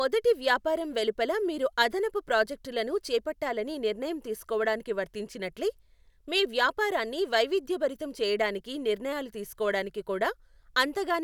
మొదటి వ్యాపారం వెలుపల మీరు అదనపు ప్రాజెక్టులను చేపట్టాలని నిర్ణయం తీసుకోవడానికి వర్తించినట్లే, మీ వ్యాపారాన్ని వైవిధ్యభరితం చేయడానికి నిర్ణయాలు తీసుకోవడానికి కూడా అంతగానే